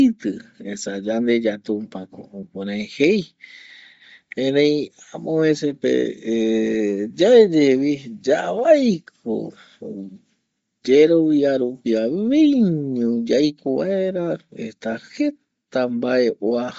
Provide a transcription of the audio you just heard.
esa yandeya tumpa ko jukurai jei erei amovece pe yaeye vi yavai ko yerovia rupi aveiño yaiko vaera esa jeta mbae vuaja